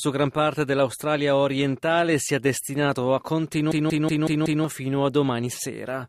su gran parte dell'Australia orientale sia destinato a continuare fino a domani sera.